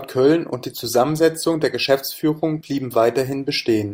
Köln und die Zusammensetzung der Geschäftsführung blieben weiterhin bestehen.